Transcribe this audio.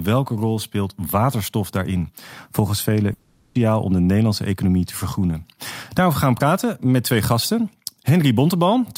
welke rol speelt waterstof daarin? Volgens velen cruciaal om de Nederlandse economie te vergroenen. Daarover gaan we praten met twee gasten. Henry Bontebal,